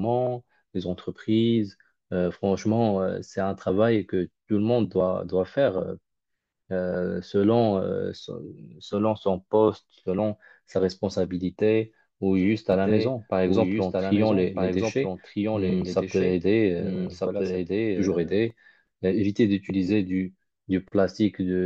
les entreprises. Euh, franchement, euh, c'est un travail que tout le monde doit, doit faire. euh, euh, selon, euh, so- selon son poste, selon sa responsabilité ou juste à la maison. Par exemple, en triant les, les déchets, hum, ça peut aider, euh, voilà, ça peut toujours aider. Euh, éviter d'utiliser du, du plastique, de-